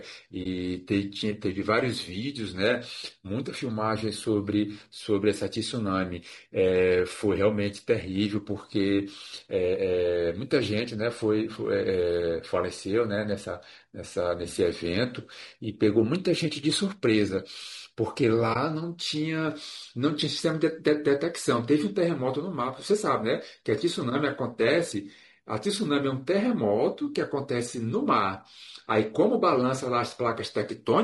e te- tinha- teve vários vídeos, né? Muita filmagem sobre, sobre essa tsunami. Eh, foi realmente terrível, porque eh, eh, muita gente, né, foi, foi, eh, eh, faleceu, né, nessa, nesse evento e pegou muita gente de surpresa, porque lá não tinha, não tinha sistema de, de- detecção. Teve um terremoto no mapa, você sabe, né? Que a tsunami acontece. A tsunami é um terremoto que acontece no mar. Aí, como balança lá as placas tectônicas,